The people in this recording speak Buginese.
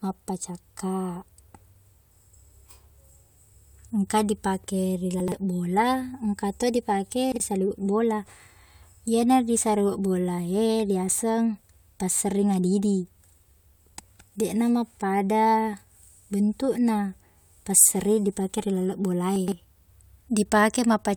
mappacakka. Engka dipake ri laleng bola, engka to dipake ri saliweng bola. Iyena di saliweng bola e liaseng passerring adidi. Deqna mappada bentukna passering dipake ri laleng bola e. Dipake